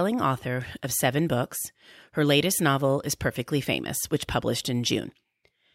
author of seven books. Her latest novel is Perfectly Famous, which published in June.